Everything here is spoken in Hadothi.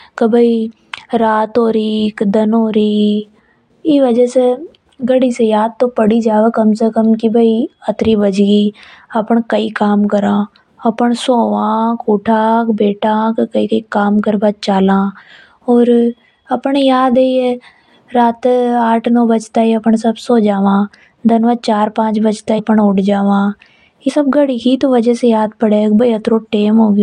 कि रात होरी की दन हो रियो। अपन जो भी काम करा नि ज्यादातर टेम देखकर ही करा एनी वजह से घड़ी घणी काम ही